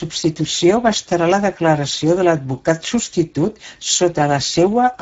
substitució bastarà la declaració de l'advocat substitut, sota la seua